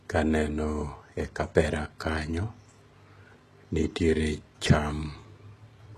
kaneno e kapera kanyo nitiere cham